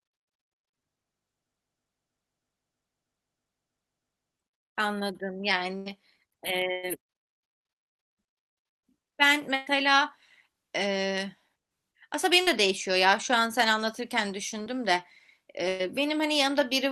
Anladım yani e, ben mesela e, Aslında benim de değişiyor ya. Şu an sen anlatırken düşündüm de. Ee, benim hani yanımda biri